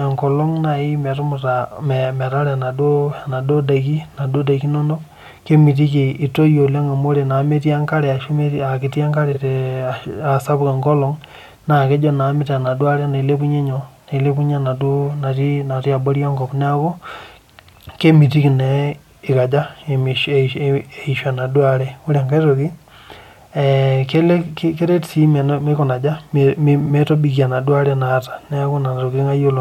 enkolong pemear enaduo dkin inono kemitiki itoi amu ore metii enkare aa sapuk enkolong na kejobamit enaduo aare natii abori enkop neaku kemitiki naa eishu enaduo aare ore enkae toki keret peebikie enaduo aare naata.